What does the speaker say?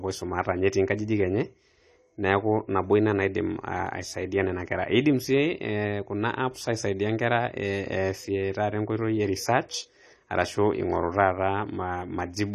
apuo aisuma ata nye etii nkajijik enye neeku nabo ena naidim aisaidia nena kera. Eidim sii kuna apps aisaidia kera eimu sii enkoitoi e Research arashu eing'oru taata majibu